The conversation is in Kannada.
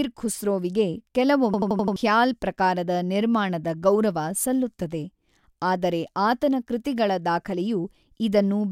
ಖುಸ್ರೋವಿಗೆ ಕೆಲವೊಮ್ಮೆ ಖ್ಯಾಲ್ ಪ್ರಕಾರದ ನಿರ್ಮಾಣದ ಗೌರವ ಸಲ್ಲುತ್ತದೆ, ಆದರೆ ಆತನ ಕೃತಿಗಳ ದಾಖಲೆಯು ಇದನ್ನು